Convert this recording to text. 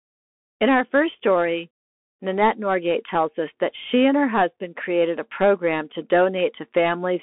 In our first story, Nanette Norgate tells us that she and her husband created a program to donate to families